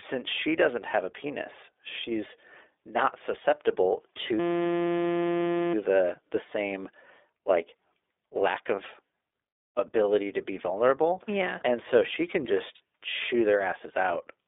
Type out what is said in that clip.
since she doesn't have a penis, she's not susceptible to the the same like lack of ability to be vulnerable. Yeah. And so she can just chew their asses out